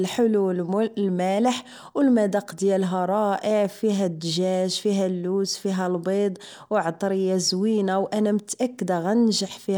الحلو و المالح و المذاق ديالها رائع فيها الدجاج فيها اللوز فيها البيض و عطرية زوينة و انا متأكدة غنجح